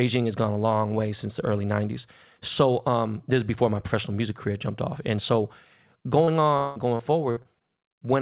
Beijing has gone a long way since the early '90s. So um, this is before my professional music career jumped off. And so going on and going forward, when